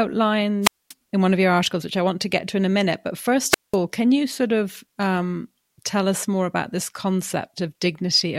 outlined in one of your articles, which I want to get to in a minute, but first all, can you sort of um, tell us more about this concept of dignity